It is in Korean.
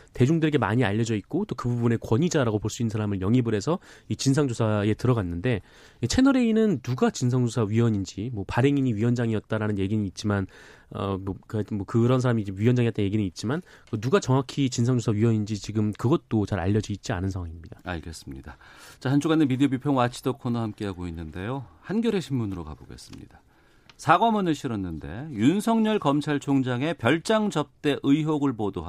대중들에게 많이 알려져 있고 또 그 부분의 권위자라고 볼 수 있는 사람을 영입을 해서 이 진상조사에 들어갔는데 채널 A는 누가 진상조사 위원인지 뭐 발행인이 위원장이었다라는 얘기는 있지만 어 뭐 그, 뭐 그런 사람이 위원장이었다는 얘기는 있지만 그 누가 정확히 진상조사 위원인지 지금 그것도 잘 알려져 있지 않은 상황입니다. 알겠습니다. 자한 주간의 미디어 비평 와치더 코너 함께하고 있는데요. 한겨레 신문으로 가보겠습니다. 사과문을 실었는데 윤석열 검찰총장의 별장 접대 의혹을 보도한